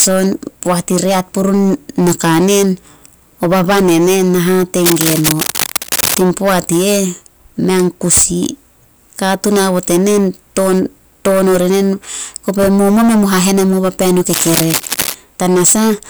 on, poat i reat purun naka nen, o baban enen, na hate gue no, tin poat i eh, mei an kusi. Katuun haobot enen, toon- toon ori nen, kobe momuo, men mu hahen hamuo papean o kekerek. Tanasah,